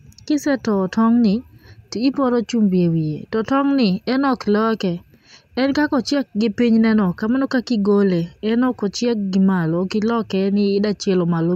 kise toyo tong'ni to iporo chumbi ewiye to tong'ni en ok loke. En kaka ochiek gi piny neno, kamano e kaka igole en ok ochieg gi malo ok iloke ni idwa chielo malo